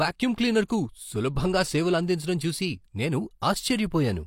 Vacuum క్లీనర్కు సులభంగా సేవలు అందించడం చూసి నేను ఆశ్చర్యపోయాను.